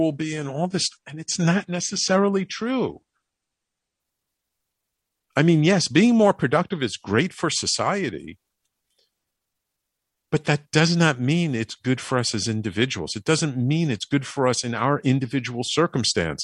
we'll be, and all this. And it's not necessarily true. I mean, yes, being more productive is great for society, but that does not mean it's good for us as individuals. It doesn't mean it's good for us in our individual circumstances.